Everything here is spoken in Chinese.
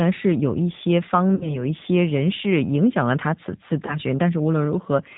呢是有一些方一些人事影响了他此次大选，但是无论如何，